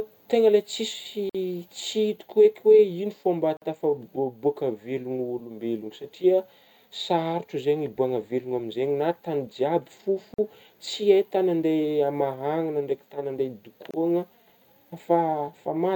tegna le tsisy tsy hitako eky hoe ino fômba ahatafa-bô-bôka velogna ôlombelô satria sarotra zegny ibôahagna valogna amin'zegny na tagny jiaby fofo tsy hay tagny ande hamahanagna ndraiky tagny andeha idôkôgna fa-fa